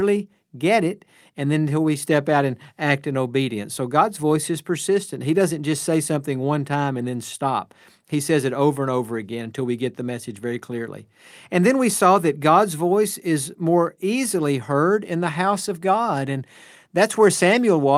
get it and then until we step out and act in obedience. So God's voice is persistent. He doesn't just say something one time and then stop. He says it over and over again until we get the message very clearly. And then we saw that God's voice is more easily heard in the house of God and that's where Samuel